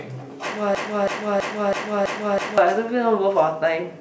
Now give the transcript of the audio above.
!wah! I don't even know worth our time